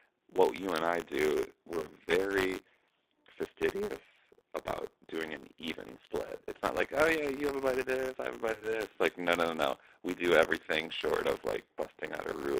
What you and I do, we're very fastidious about doing an even split. It's not like, oh yeah, you have a bite of this, I have a bite of this. Like, no, no, no, no. We do everything short of like busting out a ruler.